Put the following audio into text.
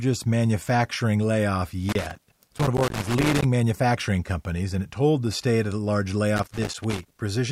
manufacturing layoff yet. It's one of Oregon's leading manufacturing companies, and it told the state of a large layoff this week. Precision